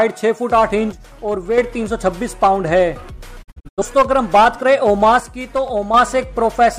height छह foot आठ inch और वेट 326 पाउंड है दोस्तों अगर हम बात करें ओमास की तो ओमास एक प्रोफेशनल